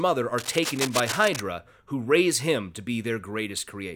mother are taken in by Hydra, who raise him to be their greatest creation.